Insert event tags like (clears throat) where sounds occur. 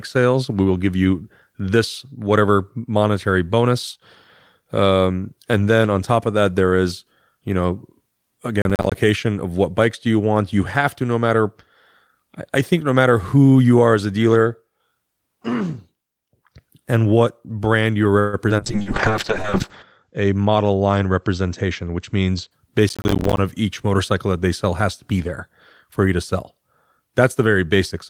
sales, we will give you this whatever monetary bonus. Um, and then on top of that, there is, you know, again, allocation of what bikes do you want. You have to, no matter, I think, no matter who you are as a dealer (clears throat) and what brand you're representing, you have to have a model line representation, which means basically one of each motorcycle that they sell has to be there for you to sell. That's the very basics